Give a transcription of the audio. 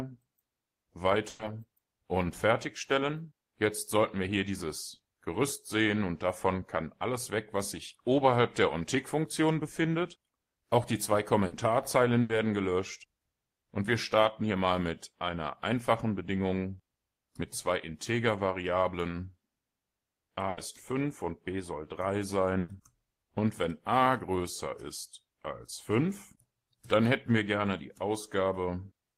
Weiter und Fertigstellen. Jetzt sollten wir hier dieses Gerüst sehen und davon kann alles weg, was sich oberhalb der OnTick-Funktion befindet. Auch die zwei Kommentarzeilen werden gelöscht. Und wir starten hier mal mit einer einfachen Bedingung mit zwei Integervariablen. a ist 5 und b soll 3 sein. Und wenn a größer ist als 5, dann hätten wir gerne die Ausgabe